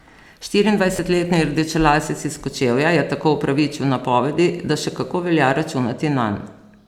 Štiriindvajsetletni rdečelasec iz Kočevja je tako upravičil napovedi, da še kako velja računati nanj.